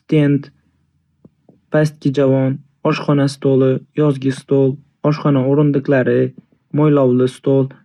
stend, pastki javon, oshxona stoli, yozgi stol, oshxona o‘rindiqlari, mo‘ylovli stol,